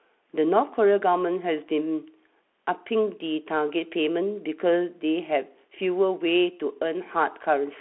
the North Korean government has been upping the target payments because they have fewer ways to earn hard currency